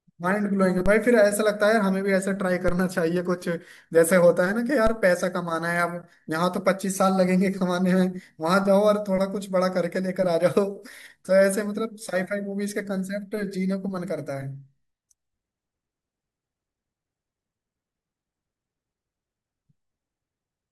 mind blowing है भाई फिर ऐसा लगता है यार हमें भी ऐसा ट्राई करना चाहिए कुछ जैसे होता है ना कि यार पैसा कमाना है अब यहाँ तो पच्चीस साल लगेंगे कमाने में वहां जाओ और थोड़ा कुछ बड़ा करके लेकर आ जाओ तो ऐसे मतलब साईफाई मूवीज के कंसेप्ट जीने को मन करता है